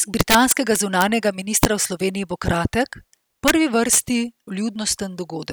britanskega zunanjega ministra v Sloveniji bo kratek, v prvi vrsti vljudnosten dogodek.